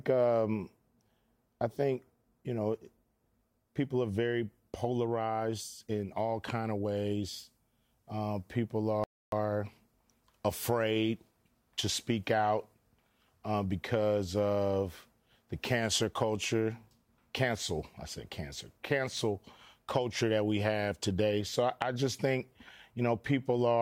um, I think you know people are very polarized in all kind of ways. Uh, people are afraid to speak out uh, because of the cancer culture, cancel, I said cancer, cancel culture that we have today. So I, I just think, you know, people